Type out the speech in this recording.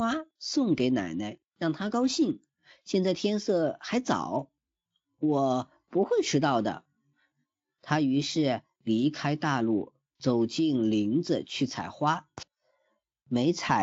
送给奶奶，让她高兴。现在天色还早，我不会迟到的。他于是离开大路，走进林子去采花。每采